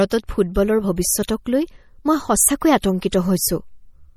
ভাৰতত ফুটবলৰ ভৱিষ্যতক লৈ মই সঁচাকৈয়ে আতংকিত হৈছোঁ।